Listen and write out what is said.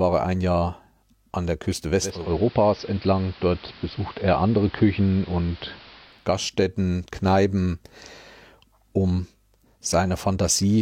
war er ein Jahr an der Küste Westeuropas entlang. Dort besucht er andere Küchen und Gaststätten, Kneipen, um seiner Fantasie